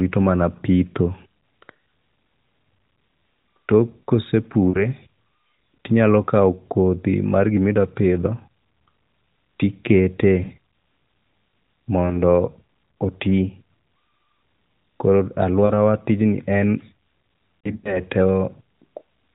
rito mana pitho. Tok kosepure tinyalo kawo kodhi mar gimidwapidho tikete mondo oti. Koro alworawa tijni en ibeto